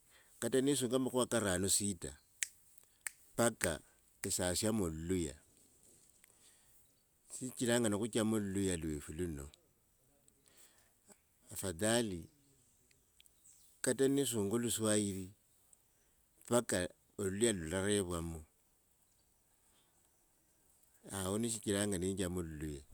kate nesunga amakhuva karano sita, baka esasiomo oluluya, sitsilanga nikhuchama oluluhya lwefu luno afadhali kata nesunga oluswahili, paka oluluhya lulawerwamo akho nisho shichilanga nenjama oluluhya.